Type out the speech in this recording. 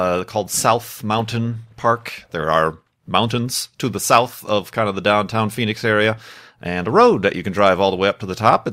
uh, called South Mountain Park. There are mountains to the south of kind of the downtown Phoenix area, and a road that you can drive all the way up to the top.